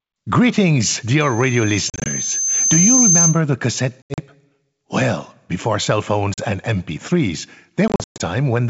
Greetings, dear radio listeners. Do you remember the cassette tape? Well, before cell phones and MP3s, there was a time when